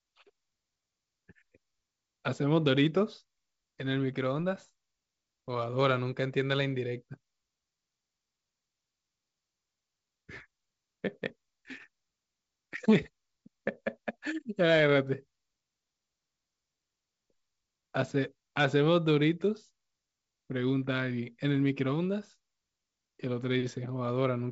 ¿Hacemos doritos en el microondas? O adora, nunca entiende la indirecta. Ya agárrate. Hace, ¿hacemos doritos? Pregunta alguien. ¿En el microondas? Y el otro dice, o adora, nunca